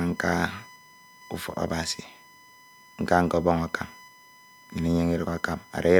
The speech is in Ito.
nka ufọk Abasi nka nkebọn akam, inyuñ ufọk Abasi ada